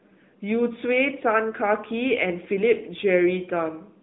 Yu Zhuye Tan Kah Kee and Philip Jeyaretnam